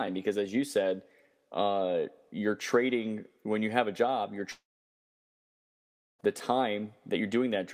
because as you said uh, you're trading when you have a job you're the time that you're doing that